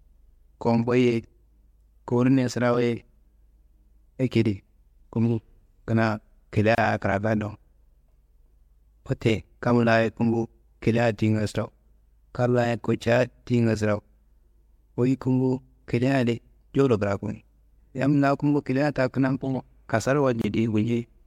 komboyi ye, kowurnia sirawu ye, akedi gumbu kina kilia a kiraka ado. Wote kam layi gumbu kilia tiyinga sirawu, kal layi kutca tiyinga sirawu, wuyi gumbu kilia adi jowuro kiraku, yam la gumbu kilia ta kina ku kasaro walci diye gulcei,